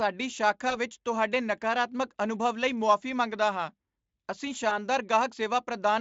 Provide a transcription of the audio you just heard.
ਸਾਡੀ ਸ਼ਾਖਾ ਵਿੱਚ ਤੁਹਾਡੇ ਨਕਾਰਾਤਮਕ ਅਨੁਭਵ ਲਈ ਮੁਆਫ਼ੀ ਮੰਗਦਾ ਹਾਂ। ਅਸੀਂ ਸ਼ਾਨਦਾਰ ਗਾਹਕ ਸੇਵਾ ਪ੍ਰਦਾਨ